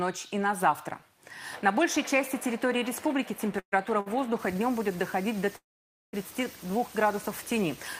ночь и на завтра. На большей части территории республики температура воздуха днем будет доходить до 32 градусов в тени,